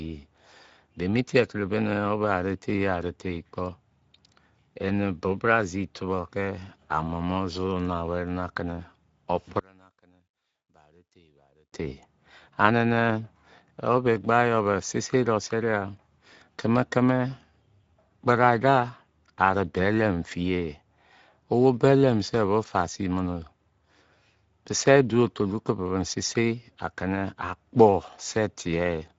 yi. Bei mi tie kiri beni wo be ari tei yi ari-tei kpo̱ ini bo bra zi tụbọụ kị amomo̱ zọzọ na wẹri ni akị ni, wo pri ni akini be ari tei be, ari-tei yi. Anini, wobe gba yinyo be sise do seri ya, kimi-kimi gbadai, da avi beli mo fiyee wo beli mose bofa sin mudo. Bise duotolu kị bịbịnị sisei akini akpo se tie yi